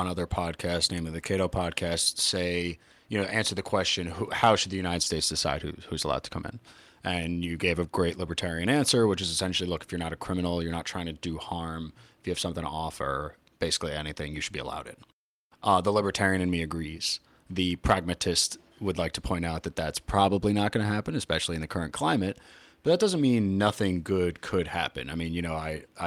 other podcasts, namely the Cato podcast, say, you know, answer the question, who, how should the United States decide who, who's allowed to come in? And you gave a great libertarian answer, which is essentially, look, if you're not a criminal, you're not trying to do harm, if you have something to offer, basically anything, you should be allowed in. Uh, the libertarian in me agrees. The pragmatist would like to point out that that's probably not going to happen, especially in the current climate. But that doesn't mean nothing good could happen. I mean, you know, I